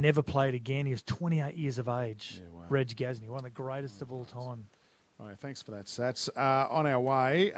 Never played again. He was 28 years of age. Yeah, wow. Reg Gasnier, one of the greatest oh, of all nice. time. Right, thanks for that, Sats. Uh, on our way,